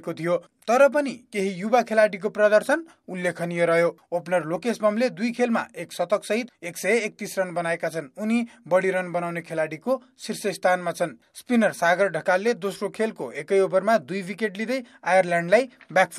थियो तर पनि केही युवा खेलाडीको प्रदर्शन उल्लेखनीय रह्यो ओपनर लोकेश बमले दुई खेलमा एक शतकसहित एक सय एकतिस रन बनाएका छन् उनी बढी रन बनाउने खेलाडीको शीर्ष स्थानमा छन् स्पिनर सागर ढकालले दोस्रो खेलको एकै ओभरमा दुई विकेट लिँदै आयरल्यान्डलाई ब्याकफुटमा